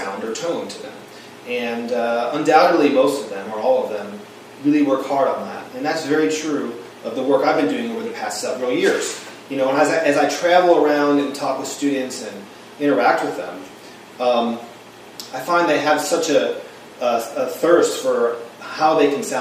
sound or tone to them. And uh, undoubtedly, most of them, or all of them, really work hard on that. And that's very true of the work I've been doing over the past several years. You know, and as I, as I travel around and talk with students and interact with them, um, I find they have such a, a, a, thirst for how they can sound